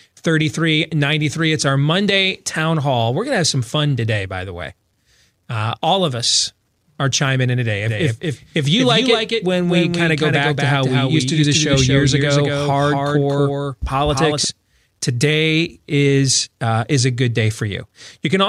3393. It's our Monday town hall. We're going to have some fun today, by the way. Uh, all of us are chiming in today. If, if, if you like it when we kind of go back to how we used to do the show years ago, hardcore politics, today is uh, is a good day for you. You can